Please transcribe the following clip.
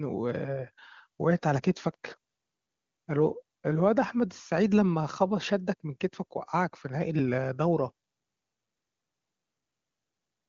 و... وقعت على كتفك الو الواد احمد السعيد لما خبط شدك من كتفك وقعك في نهائي الدوره